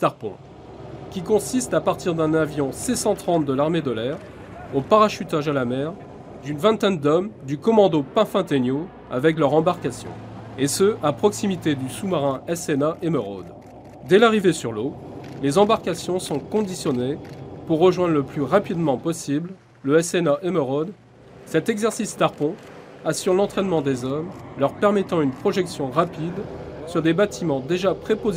Tarpon, qui consiste à partir d'un avion C-130 de l'armée de l'air au parachutage à la mer d'une vingtaine d'hommes du commando Pinfintegno avec leur embarcation, et ce à proximité du sous-marin SNA Emerald. Dès l'arrivée sur l'eau, les embarcations sont conditionnées pour rejoindre le plus rapidement possible le SNA Emerald. Cet exercice Tarpon assurent l'entraînement des hommes, leur permettant une projection rapide sur des bâtiments déjà